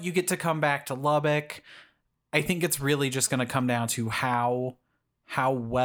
you get to come back to Lubbock. I think it's really just going to come down to how how well